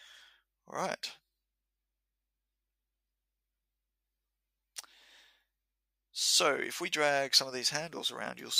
All right. So if we drag some of these handles around, you'll,